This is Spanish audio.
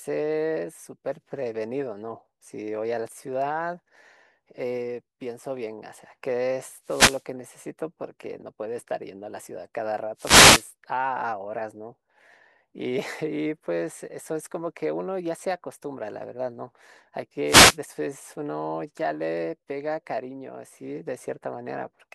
prepararse súper prevenido, ¿no? Si voy a la ciudad... eh, pienso bien, o sea, que es todo lo que necesito porque no puedo estar yendo a la ciudad cada rato porque es a, a horas, ¿no? Y, y pues eso es como que uno ya se acostumbra, la verdad, ¿no? Hay que, después uno ya le pega cariño, así, de cierta manera,